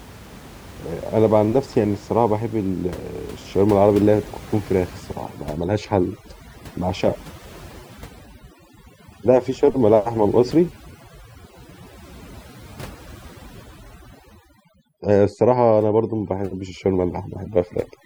انا بقى عن نفسي يعني الصراحه بحب ال- الشاورما العربي اللي هي تكون فراخ الصراحه ما- ملهاش حل بعشقها لا في شاورما لحمة مصري آه، الصراحة أنا برضو ما بحبش الشاورما اللحمة بحبها فراخ